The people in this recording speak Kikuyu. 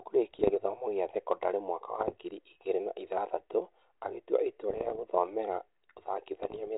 kũrĩkia gĩthomo gia thekondarĩ mwaka wa ngiri igĩri na ithathatũ, agĩtua itua rĩa gũthie gũthomera ũthakithia